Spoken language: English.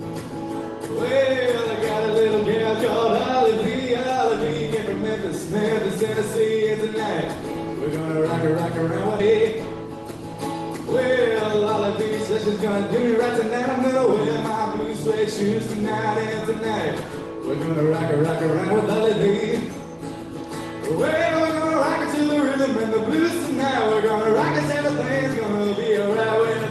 Well, I got a little gal called Olivia. Ollie Vee came from Memphis, Memphis, Tennessee, and tonight we're gonna rock it, rock around with Vee. Well, Ollie Vee says she's gonna do me right tonight. I'm gonna wear my blue suede shoes tonight and tonight. We're gonna rock it, rock around with Ollie Vee. gonna the blues tonight. We're gonna rock it, everything's gonna be alright with